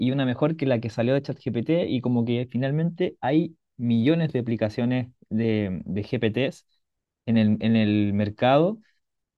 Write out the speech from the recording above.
y una mejor que la que salió de ChatGPT. Y como que finalmente hay millones de aplicaciones de, de GPTs en el, en el mercado